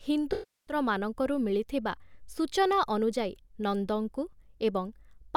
ହିନ୍ଦୁ ସୂତ୍ରମାନଙ୍କରୁ ମିଳିଥିବା ସୂଚନା ଅନୁଯାୟୀ 'ନନ୍ଦ'ଙ୍କୁ ଏବଂ